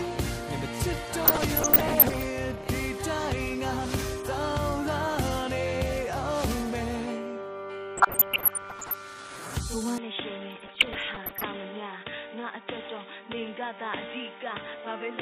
သာအဓိကဘာပဲလ